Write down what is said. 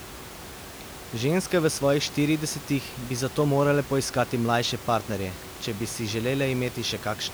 Ženske v svojih štiridesetih bi zato morale poiskati mlajše partnerje, če bi si želele imeti še kakšnega